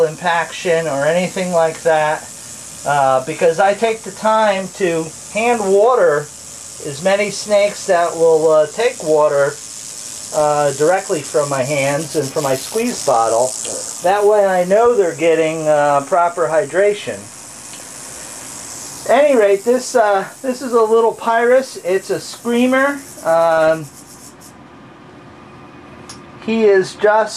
impaction or anything like that uh, because I take the time to hand water as many snakes that will uh, take water uh, directly from my hands and from my squeeze bottle. That way I know they're getting uh, proper hydration. At any rate, this, uh, this is a little pyrrhus. It's a screamer. Um, he is just